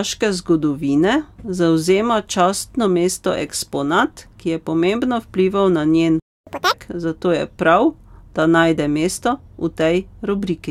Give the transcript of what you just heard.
zgodovine zavzema častno mesto eksponat, ki je pomembno vplival na njen potek, zato je prav, da najde mesto v tej rubriki.